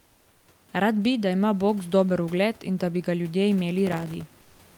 Rad bi, da ima boks dober ugled in da bi ga ljudje imeli radi.